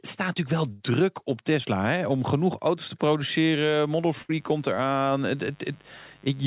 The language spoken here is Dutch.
staat natuurlijk wel druk op Tesla hè, om genoeg auto's te produceren. Model 3 komt eraan. Het, het, je